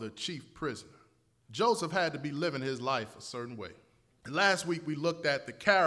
the chief prisoner, Joseph had to be living his life a certain way. And last week we looked at the character